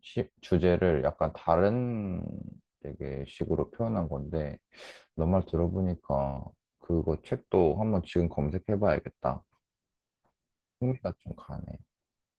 시- 주제를 약간 다른 되게 식으로 표현한 건데 너 말 들어보니까 그거 책도 한번 지금 검색해봐야겠다. 흥미가 좀 가네.